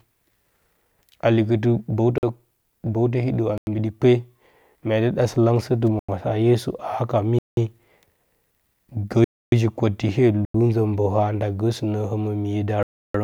a likɨtɨ bəwtə bəwtə hiɗə a mbiɗi kpe, ya ɗɨ da sɨ- langsətɨ mwasa yesu a haka mye gə ji-kotti hye lu nzəmbəha nda gə sɨnə həmɨmiye daratunn